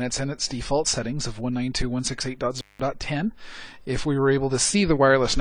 it's in its default settings of 192.168.0.10. If we were able to see the wireless